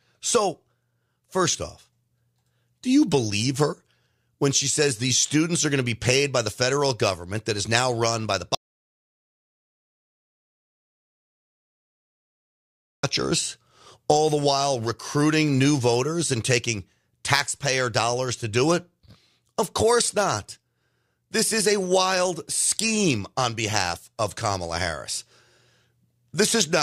So, first off, do you believe her? when she says these students are going to be paid by the federal government that is now run by the Biden watchers, all the while recruiting new voters and taking taxpayer dollars to do it? Of course not. This is a wild scheme on behalf of Kamala Harris. This is